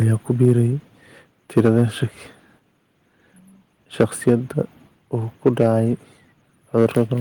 ayaa ku biiray tirada shakhsiyaadka uu ku dhacay cudurka